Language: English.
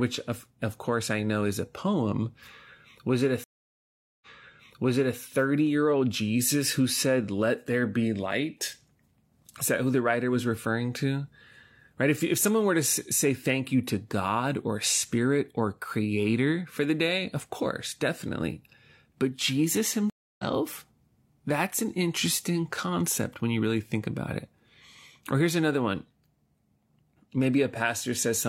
which of, of course I know is a poem, was it a 30 year old Jesus who said, Let there be light? Is that who the writer was referring to? Right? If, if someone were to say thank you to God or spirit or creator for the day, of course, definitely. But Jesus himself, that's an interesting concept when you really think about it. Or here's another one. Maybe a pastor says